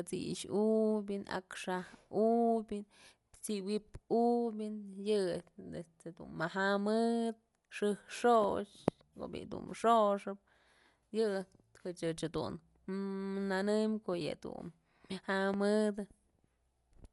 kësix ubyën, akxäj ubyën, t'si wip ubyën yë este dun maja'a mëd xëjk xo'ox ko'o bi'i dun xoxëp yë ëxh jëdun nënëm ko'o yëdun myaja'a mëdë.